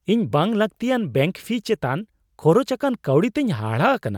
ᱤᱧ ᱵᱟᱝᱼᱞᱟᱹᱠᱛᱤᱭᱟᱱ bank fee ᱪᱮᱛᱟᱱ ᱠᱷᱚᱨᱚᱪ ᱟᱠᱟᱱ ᱠᱟᱹᱣᱰᱤ ᱛᱮᱧ ᱦᱟᱦᱟᱲᱟ ᱟᱠᱟᱱᱟ